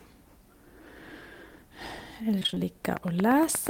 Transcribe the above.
Ellers så liker jeg å lese.